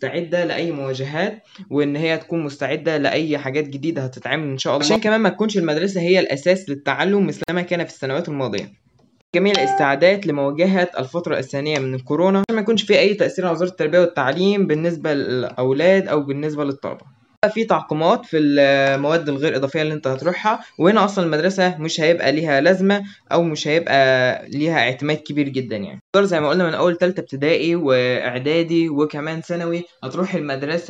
مستعدة لأي مواجهات وإن هي تكون مستعدة لأي حاجات جديدة هتتعمل إن شاء الله عشان كمان ما تكونش المدرسة هي الأساس للتعلم مثلما كان في السنوات الماضية جميع الاستعداد لمواجهة الفترة الثانية من الكورونا عشان ما يكونش في أي تأثير على وزارة التربية والتعليم بالنسبة للأولاد أو بالنسبة للطلبة في تعقيمات في المواد الغير اضافيه اللي انت هتروحها وهنا اصلا المدرسه مش هيبقى ليها لازمه او مش هيبقى ليها اعتماد كبير جدا يعني زي ما قلنا من اول ثالثه ابتدائي واعدادي وكمان ثانوي هتروح المدرسه